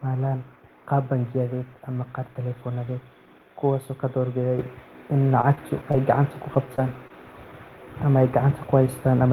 isticmalan, qaab bank ama qaab talephona kuwas oo kador biday in lacagtu ay gacanta kugabtan, ama ay gacanta kuxaystan, ama